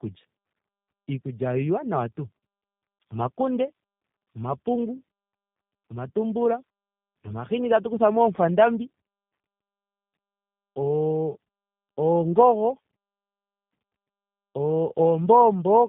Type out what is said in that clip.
iikulya. iikulya yo iiwanawa tuu. Omakunde. omapungu. omatumbula nomahini tatu kutha moonkwandambi. Oo- oongogo. oombomboka.